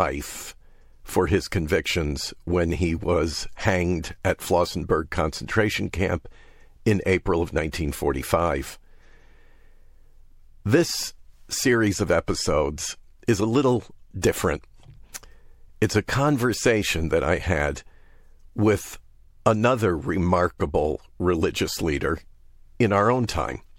life for his convictions when he was hanged at Flossenburg concentration camp in April of 1945. This series of episodes is a little different. It's a conversation that I had with another remarkable religious leader in our own time,